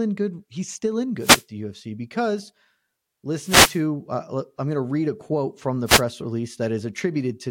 in good. He's still in good with the UFC because listening to. Uh, I'm going to read a quote from the press release that is attributed to